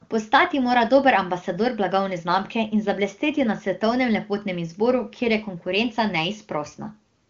Postati mora dober ambasador blagovne znamke in zablesteti na svetovnem lepotnem izboru, kjer je konkurenca neizprosna.